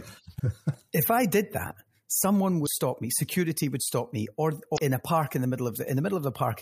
if I did that, someone stop me security would stop me or, or in a park in the middle of the, in the middle of the park